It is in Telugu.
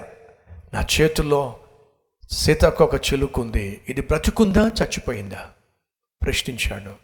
నా చేతుల్లో సీతాకోక చిలుకుంది ఇది బ్రతుకుందా చచ్చిపోయిందా ప్రశ్నించాడు